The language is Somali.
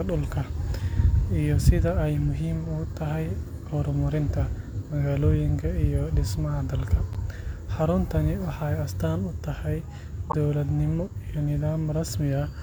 dhulka, iyo sida ay muhiim ugu tahay horumarinta magaalooyinka iyo dhismaha dalka. Xaruntani waxay astaan u tahay dowladnimo iyo nidaam rasmi ah